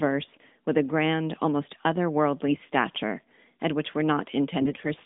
verse with a grand, almost otherworldly stature, and which were not intended for